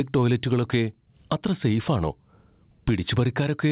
ടോയ്‌ലറ്റുകളൊക്കെ അത്ര സെയ്ഫ് ആണോ? പിടിച്ചുപറിക്കാരൊക്കെ